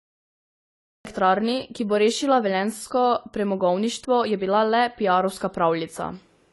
elektrarni, ki bo rešila velenjsko premogovništvo, je bila le piarovska pravljica.